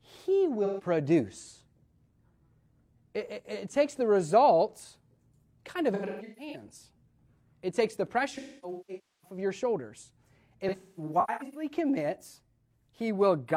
He will produce. It, it, it takes the results kind of out of your hands, it takes the pressure and the weight off of your shoulders. If we wisely commit, He will